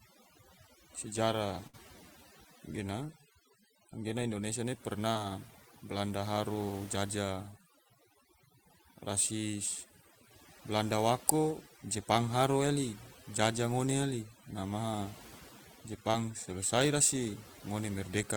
sejarah gena anggena indonesia ne pernah belanda haro jajah rasi, belanda wako jepang haro yali jajah ngone yali, maha jepang selesai rasi ngone merdeka